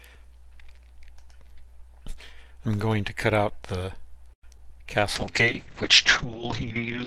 I'm going to cut out the castle gate, which tool you use